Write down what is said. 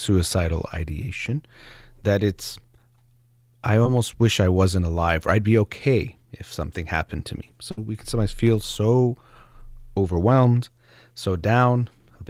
suicidal ideation, that it's I almost wish I wasn't alive, or I'd be okay if something happened to me. So we can sometimes feel so overwhelmed, so down, a bit